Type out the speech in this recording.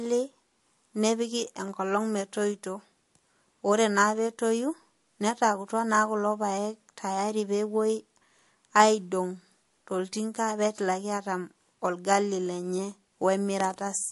nepiki enkolong metoito ore na petoi neataakutua na kulo paektayari pepuoi aidong toltinga peaku olgali lenye wemirata